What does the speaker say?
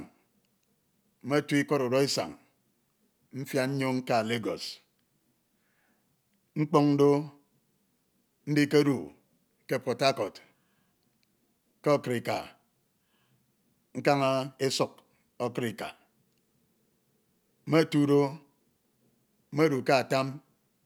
Mmetu ikod udo isan mfiak nyoñ nka Lagos. Mkpoñ do ndike du ke Port Harcourt ke Okrika nkan esuk Okrika. Mmetudo, mmedu ke atam